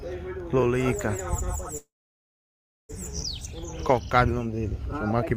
Lolica. Cocado é o nome dele. Vou filmar aqui